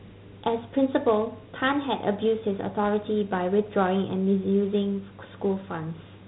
as principal Tan had abused his authority by withdrawing and misusing school funds